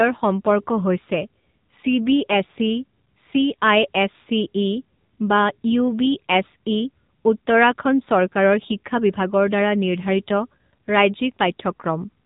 সম্পৰ্ক হৈছে CBSE, CISCE বা ইউবিএছই, উত্তৰাখণ্ড চৰকাৰৰ শিক্ষা বিভাগৰ দ্বাৰা নিৰ্ধাৰিত ৰাজ্যিক পাঠ্যক্ৰম।